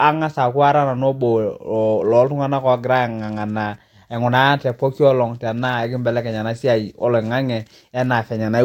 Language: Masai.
angas aaku ara nanu obuo looltunganak ogira aingangana ainguraa te pooki olong' anaa kaibelekeny ena siai eloing'ang'e, anaa fenye naewuo